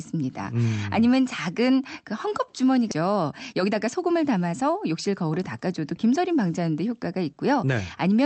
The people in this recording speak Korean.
있습니다. 음. 아니면 작은 그 헝겊 주머니 있죠. 여기다가 소금을 담아서 욕실 거울을 닦아줘도 김서림 방지하는데 효과가 있고요. 네. 아니면